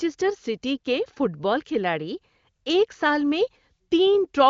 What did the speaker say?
Manchester City کے football کھلاڑی ایک سال میں تین